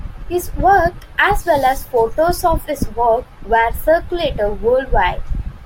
His work as well as photos of his work were circulated world wide.